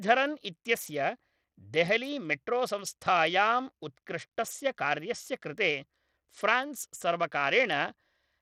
श्रीधरन् इत्यस्य देहलीमेट्रोसंस्थायाम् उत्कृष्टस्य कार्यस्य कृते फ्रान्स् सर्वकारेण